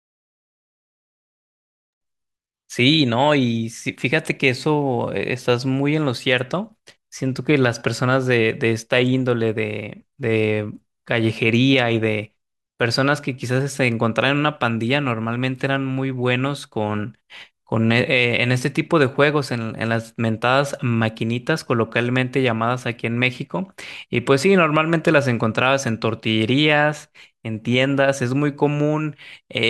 Sí, no, y sí, fíjate que eso eh, estás muy en lo cierto. Siento que las personas de, de esta índole de, de callejería y de personas que quizás se encontraran en una pandilla normalmente eran muy buenos con, con eh, eh, en este tipo de juegos, en, en las mentadas maquinitas coloquialmente llamadas aquí en México. Y pues sí, normalmente las encontrabas en tortillerías, en tiendas. Es muy común eh,